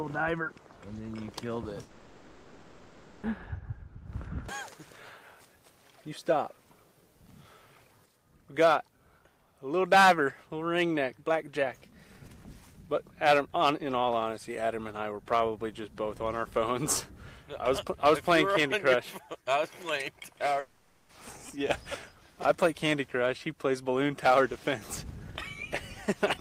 diver. And then you killed it. you stop. We got a little diver, little ringneck, blackjack. But Adam, on in all honesty, Adam and I were probably just both on our phones. I was I was playing Candy Crush. I was playing Tower Defense. yeah, I play Candy Crush. He plays Bloons Tower Defense. I